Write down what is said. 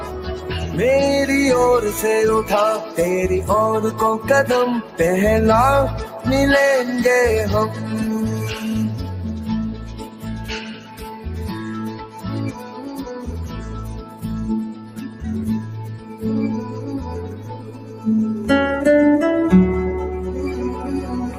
कदम पहला